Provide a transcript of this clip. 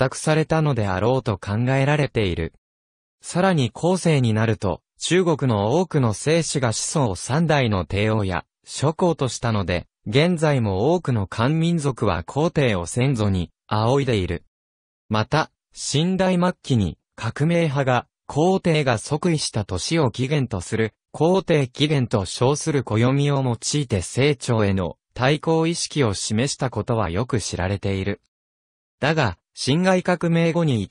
くされたのであろうと考えられている。さらに後世になると、中国の多くの聖子が始祖を三代の帝王や諸侯としたので、現在も多くの漢民族は皇帝を先祖に仰いでいる。また、新代末期に革命派が皇帝が即位した年を起源とする、皇帝起源と称する暦を用いて成長への対抗意識を示したことはよく知られている。だが、辛亥革命後に